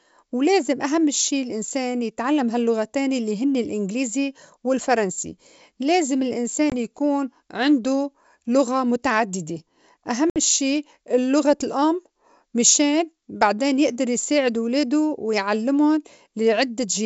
ولازم أهمّ اشّي الإنسان يتعلّم هاللغتين الّي هنّي الإنجليزي والفرنسي. لازم الإنسان يكون عندو لُغة مُتعدّدة أهم شي الّلُغة الأم مشان بعدين يئدر يساعد ولاده ويعلّمُن لِعدّة